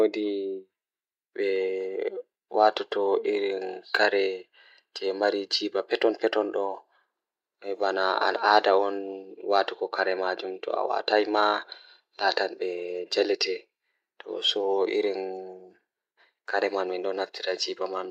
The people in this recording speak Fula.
ngorko, pocket ko feere njamaaji e hoore jeans. Ko rewɓe ngal rewɓe njiddaade fiyaangu. Ɓeɗɗo ngal, njamaaji ngal pocket ngal